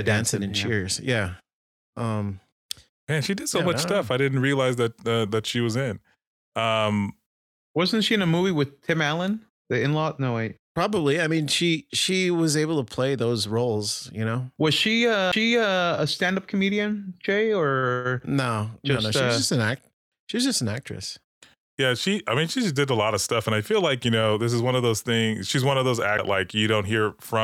Ted Danson, Danson in yeah. Cheers? Yeah. Um, Man, she did so yeah, much stuff. I didn't realize that uh, that she was in. Um, wasn't she in a movie with Tim Allen, the in-law? No, wait. Probably. I mean, she she was able to play those roles. You know. Was she uh, a stand-up comedian, Jay, or no? Just, no, no. She's uh, just an act. She's just an actress. Yeah, she. I mean, she just did a lot of stuff, and I feel like you know, this is one of those things. She's one of those actresses that like you don't hear